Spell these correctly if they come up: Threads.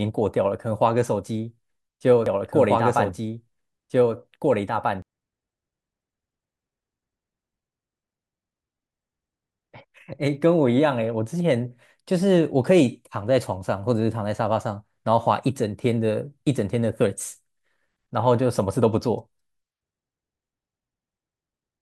经过掉了，可能划个手机就过了一大半。哎，跟我一样哎，我之前就是我可以躺在床上或者是躺在沙发上，然后划一整天的一整天的 Threads，然后就什么事都不做。